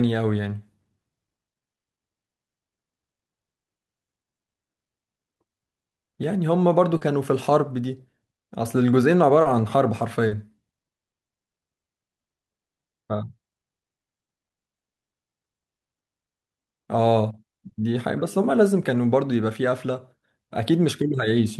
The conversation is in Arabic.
قوي يعني يعني هما برضو كانوا في الحرب دي اصل الجزئين عبارة عن حرب حرفيا ف- اه دي حقيقة بس هما لازم كانوا برضو يبقى في قفلة اكيد مش كله هيعيش